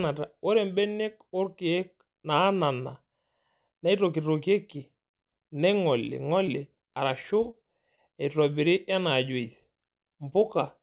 Eretenata:Ore mbenek onkiek naanana neitokitokieki neing'oli ng'oli arashu eitobiri enaa juice, mbuka